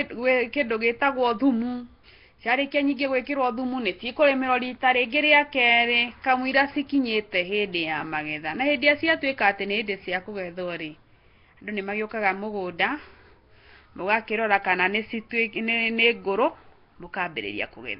kĩndũ gĩtagwo thumu, ciarĩkia ningĩ gwĩkĩra thumu, nĩcikũrĩmĩrwo rita rĩngĩ rĩa kerĩ kamwĩiria cikinyĩte hĩndĩ ya magetha, na hĩndĩ ĩrĩa ciatuĩka nĩhĩndĩ ya gũgethwo rĩ, andũ nĩmagĩũkaga mũgũnda ũgakirora kana nĩcituĩ nĩngũrũ ũkambĩrĩria kũgetha.